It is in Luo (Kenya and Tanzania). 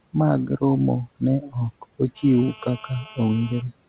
mag romo ne ok ochiw kaka owinjore